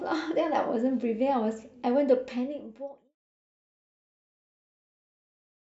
lah and like I wasn't breathing I was I went to panic mode yes I went to panic mode then I don't know what to do